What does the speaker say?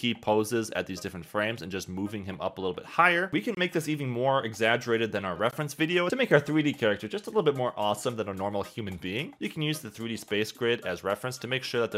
key poses at these different frames and just moving him up a little bit higher. We can make this even more exaggerated than our reference video to make our 3D character just a little bit more awesome than a normal human being. You can use the 3D space grid as reference to make sure that